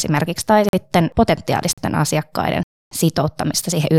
esimerkiksi tai sitten potentiaalisten asiakkaiden sitouttamista siihen